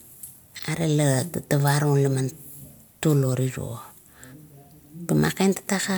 are laman tatavarung la man tulo riro, paman talak